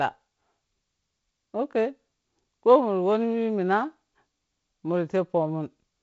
ok, ko mura wori mina mari tep pomun